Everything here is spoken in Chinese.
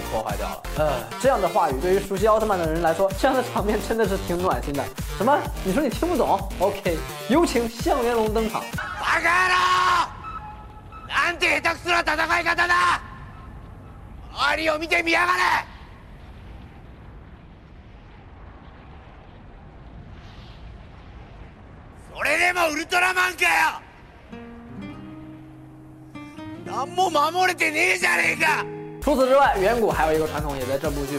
破坏掉了。”呃，这样的话语对于熟悉奥特曼的人来说，这样的场面真的是挺暖心的。什么？你说你听不懂？OK，有请向元龙登场。野郎なんて下手くそな戦い方だ周りを見てみやがれそれでもウルトラマンかよ何も守れてねえじゃねえか除此之外，远古还有一个传统也在这部剧